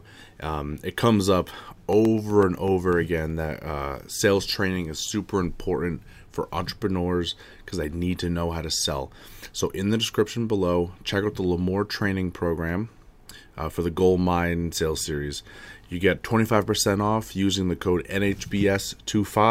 um, it comes up over and over again that uh, sales training is super important for entrepreneurs because they need to know how to sell. So, in the description below, check out the Lamore training program uh, for the Gold Mine sales series. You get 25% off using the code NHBS25.